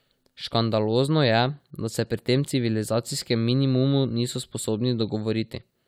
Škandalozno je, da se pri tem civilizacijskem minimumu niso sposobni dogovoriti.